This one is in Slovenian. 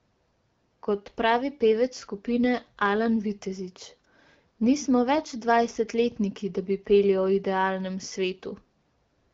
Kot pravi pevec skupine Alan Vitezič: "Nismo več dvajsetletniki, da bi peli o idealnem svetu.